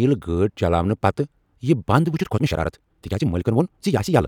گٲڑۍ چللاونہٕ پتہٕ یہ بنٛد وُچھتھ کھوٚت مےٚ شرارتھ تکیاز مٲلکن ووٚن ز یہ آسہ یَلہ